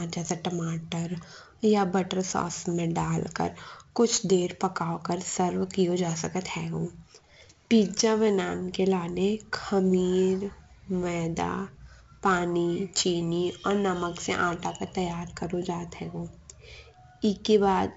जैसे टमाटर या बटर सॉस मे डाल कर, कुछ देर पकाओ कर सर्व कियो जा सकत हेगो। पिज्जा बनान के लाने खमीर मैदा पानी चीनी और नमक से आटा को तैयार करो जात हेगो। एके बाद